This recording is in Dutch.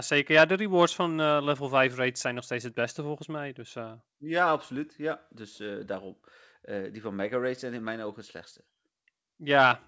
zeker. Ja, de rewards van eh, level 5 raids zijn nog steeds het beste volgens mij. Dus, eh. Ja, absoluut. Ja, dus eh, daarom. die van mega raids zijn in mijn ogen het slechtste. Ja,